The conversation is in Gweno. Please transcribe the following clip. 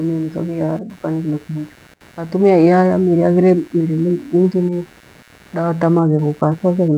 mithuaki ya dukani kindo kivichwa itumia iyo ya mri haghire miri mingi ni dawa ta maghegho ukaithuakia kindo